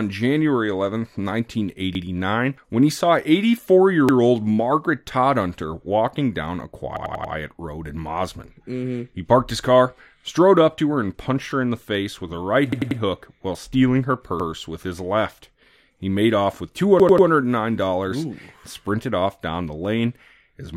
January 11, 1989, when he saw 84 year old Margaret Todhunter walking down a quiet road in Mosman. Mm-hmm. He parked his car, strode up to her, and punched her in the face with a right hook while stealing her purse with his left. He made off with $209, Ooh. sprinted off down the lane as